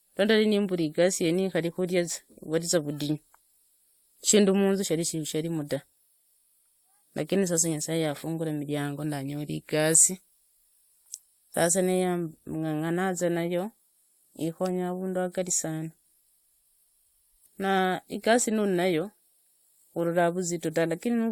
Rum ndari nimbushe iyaasi yeniye kari kuria za yari vudiyu, shindu munzu sharimu da. Lakini sasa nyasaye yatunguria miriango ndanyora igosi, sasa niya yanyanyanaza nayo, ingonya avundu anyari sana. Na igasi yeneyi nayo ororo vazitu dave, lakini